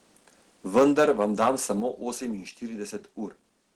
Vendar vam dam samo oseminštirideset ur.